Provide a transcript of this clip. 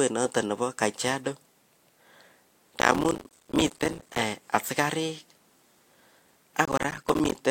noton nebo kajiao ndamuun miten asikariik ak kora